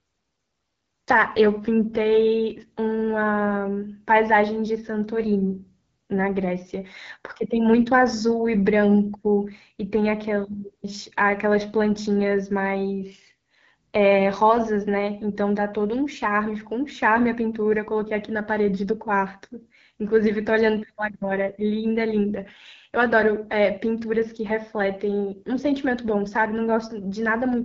Tá, eu pintei uma paisagem de Santorini, na Grécia, porque tem muito azul e branco, e tem aquelas, aquelas plantinhas mais é, rosas, né? Então dá todo um charme, ficou um charme a pintura, eu coloquei aqui na parede do quarto. Inclusive, tô olhando pra ela agora, linda, linda. Eu adoro é, pinturas que refletem um sentimento bom, sabe? Não gosto de nada muito